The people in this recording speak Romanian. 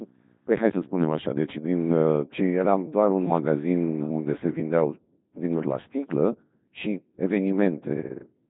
Păi hai să spunem așa, deci din ce eram doar un magazin unde se vindeau vinuri la sticlă, și evenimente